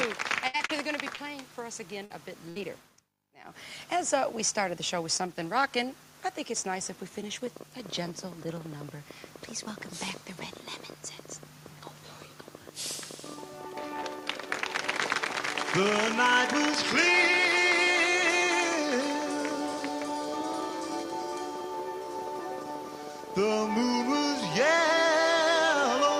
going to be playing for us again a bit later. Now, as uh, we started the show with something rocking, I think it's nice if we finish with a gentle little number. Please welcome back the Red Lemonsettes. Go for it, go on. The night was clear.